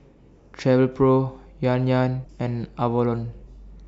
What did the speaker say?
Travelpro Yan Yan and Avalon